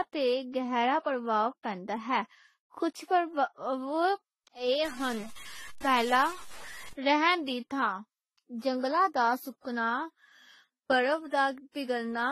تے گہرا اثر پہن دا ہے۔ کجھ اثرات ایہ ہن۔ پہلا، رہن دی تھاں، جنگلاں دا سوکنا، برف دا پگھلنا،